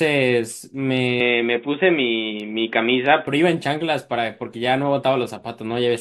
Entonces me, me puse mi, mi camisa, pero iba en chanclas para, porque ya no botaba los zapatos, ¿no? Ya había